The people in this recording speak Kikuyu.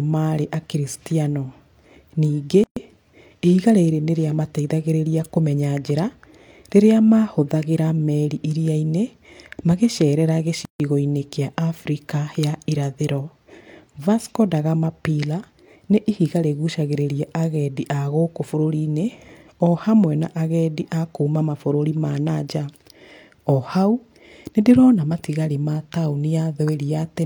marĩ a kiricitiano, ningĩ, ihiga rĩrĩ nĩ rĩamateithagĩrĩria kũmenya njĩra, rĩrĩa mahũthagĩra meri iria-inĩ, magĩcerera gĩcigo-inĩ kĩa Afrika ya irathĩro, Vasco da Gama Pila,r nĩ ihiga rĩgucagĩrĩria agendi a gũkũ bũrũri-inĩ, o hamwe na agendi akuuma mabũrũri mananja, o hau, nĩ ndĩrona matigari ma taũni yathweri ya tene